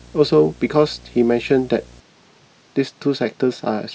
also because he mentioned that these two sectors are as